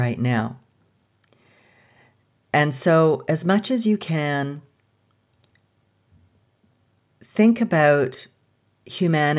right now. And so, as much as you can, think about